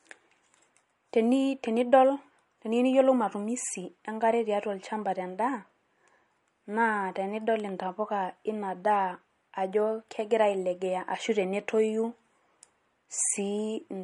teniu tenidol, teneiyieu niyiolou matumusi enkare tiatua olchampa te ndaa, naa tenidol intapukaa eina daa ajo kegira ailegea ashu tenetoyu sii